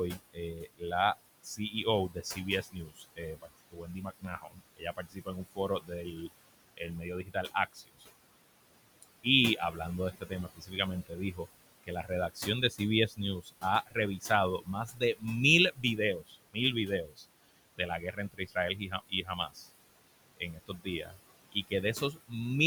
hoy eh, la CEO de CBS News, eh, Wendy McMahon, ella participó en un foro del medio digital Axios. Y hablando de este tema específicamente, dijo que la redacción de CBS News ha revisado más de mil videos, mil videos de la guerra entre Israel y Hamas en estos días y que de esos mil